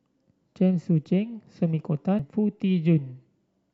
Chen Sucheng Sumiko Tan and Foo Tee Jun